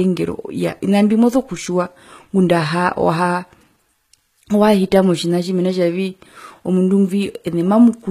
wondengero iyaa ovina mbi moso kutjiwa ngunda oha ohaa ohahita motjinatji mena kutjavii omundu ngwi ene mamukutu